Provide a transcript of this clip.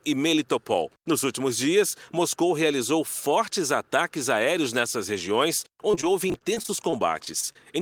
e Melitopol. Nos últimos dias, Moscou realizou fortes ataques aéreos nessas regiões, onde houve intensos combates.